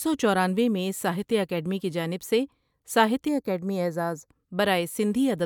سو چورانوے میں ساہتیہ اکیڈمی کی جانب سے ساہتیہ اکیڈمی اعزاز برائے سندھی ادب